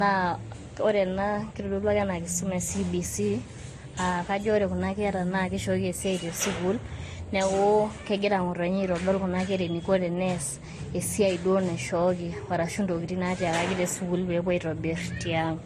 naa ore ena keitodolu ena kisuma esibisi aa kajo ore Kuna Kera naa keishooki esiai te sukuul neaku kegira ng'otonye aitodol Kuna Kera eneiko tenees esiai duo naishoki arashu entokitin' naatiaki tesukuul peepoi aitobirr tiang'.